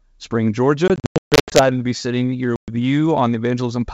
Spring, Georgia. Joel, I'm very excited to be sitting here with you on the Evangelism